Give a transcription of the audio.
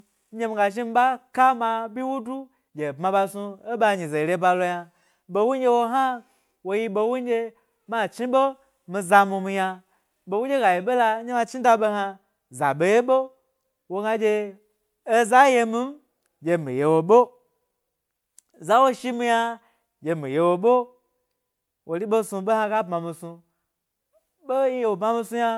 nɗye mi ga zhi ɓa ka ma abyi wu du dye e bma ɓa snu e ɓa nyize re ba lo yna. Ɓewu nɗye wo hna woyi ɓewu nɗye ma chni ɓe mi zamu m yna ɓewu ɗye ga yi ɓela, nɗye ma chnida ɓe yna zaɓe ye ɓe wogna dye eza ye mim, dye mi ye wo ɓe zawo shimi yna ɗye mi ye wo ɓe wori ɓe snu ga bma snu, ɓe yi'o wo bmami snu yna,